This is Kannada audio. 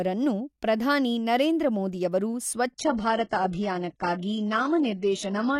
ಅವರನ್ನು ಪ್ರಧಾನಿ ನರೇಂದ್ರ ಮೋದಿಯವರು ಸ್ವಚ್ಛ ಭಾರತ ಅಭಿಯಾನಕ್ಕಾಗಿ ನಾಮನಿರ್ದೇಶನ